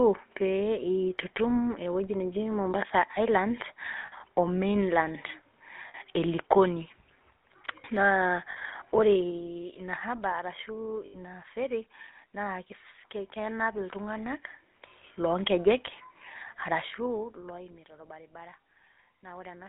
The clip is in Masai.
pee itutum ewueji neji Mombasa island o mainland e Likoni. Naa ore ina harbour arashu ina ferry, naa kenap iltung'anak lonkejek, arashu loimita orbaribara. Na ore ena